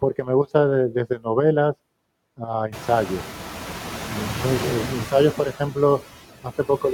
porque me gusta de- desde novelas a ensayo. Entonces, eh, ensayos, por ejemplo, hace poco